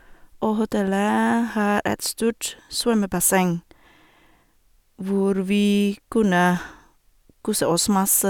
Og hotellet har et stort svømmebasseng, hvor vi kunne kose oss masse